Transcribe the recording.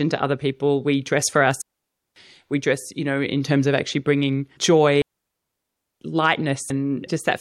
to other people. We dress for ourselves. We dress, you know, in terms of actually bringing joy lightness and just that